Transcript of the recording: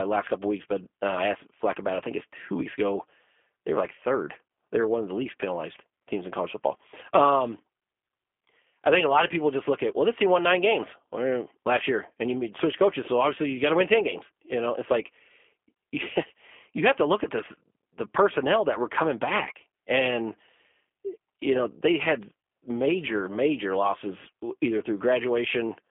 last couple weeks, but uh, I asked Fleck about. It. I think it's two weeks ago. They were like third. They were one of the least penalized teams in college football. Um, I think a lot of people just look at, well, this team won nine games last year, and you switch coaches, so obviously you got to win ten games. You know, it's like you, you have to look at this the personnel that were coming back, and you know they had major, major losses either through graduation,